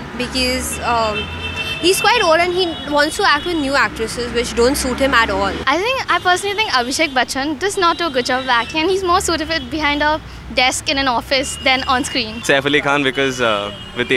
because um, he's quite old and he wants to act with new actresses which don't suit him at all. I think, I personally think Abhishek Bachchan does not do a good job of acting and he's more suited behind a desk in an office than on screen. Saif Ali Khan because uh, with